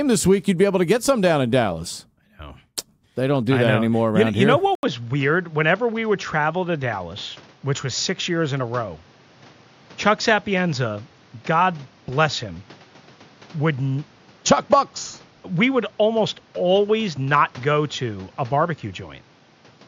this week, you'd be able to get some down in Dallas. I know. They don't do that anymore around you, here. You know what was weird? Whenever we would travel to Dallas, which was six years in a row, Chuck Sapienza, God bless him, would Chuck Bucks. We would almost always not go to a barbecue joint.